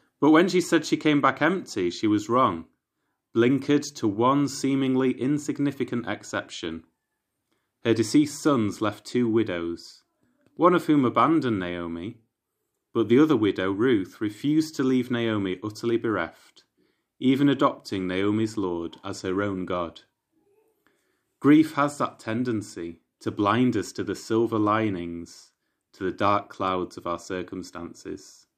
But when she said she came back empty, she was wrong, blinkered to one seemingly insignificant exception. Her deceased sons left two widows, one of whom abandoned Naomi, but the other widow, Ruth, refused to leave Naomi utterly bereft, even adopting Naomi's Lord as her own God. Grief has that tendency to blind us to the silver linings to the dark clouds of our circumstances.